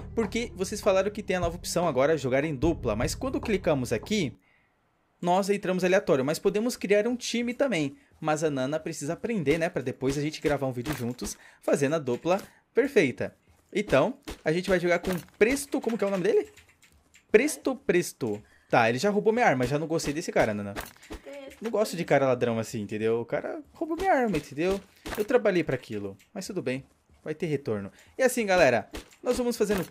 porque vocês falaram que tem a nova opção agora, jogar em dupla Mas quando clicamos aqui, nós entramos aleatório, mas podemos criar um time também mas a Nana precisa aprender, né, para depois a gente gravar um vídeo juntos fazendo a dupla perfeita. Então, a gente vai jogar com Presto, como que é o nome dele? Presto Presto. Tá, ele já roubou minha arma, já não gostei desse cara, Nana. Não gosto de cara ladrão assim, entendeu? O cara roubou minha arma, entendeu? Eu trabalhei para aquilo, mas tudo bem, vai ter retorno. E assim, galera, nós vamos fazendo